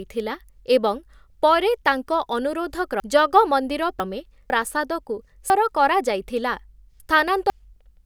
ଏବଂ ପରେ ତାଙ୍କ ଅନୁରୋଧ କ୍ରମେ ଜଗମନ୍ଦିର ପ୍ରାସାଦକୁ ସ୍ଥାନାନ୍ତର କରାଯାଇଥିଲା ।